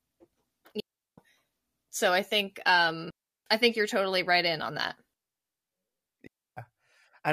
you so I think um I think you're totally right in on that. I